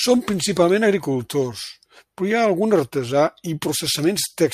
Són principalment agricultors, però hi ha algun artesà i processaments